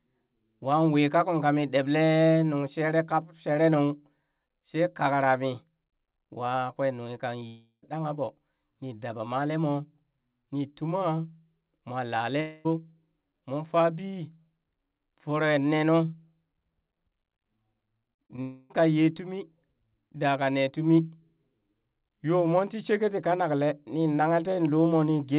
waan wii ka kung kami ɗeɓleee nung sheree kap shere nung she kararami waa kwen nunghi kan yi ɗangha ɓoo. nii dabamalee moo nii tumaa, mwa lalayee yoo mon faabi voroe nenuu. kaye tumi daka neetumi yoo mon tii shikee tikanak lee ni nanghe ti loo mo ni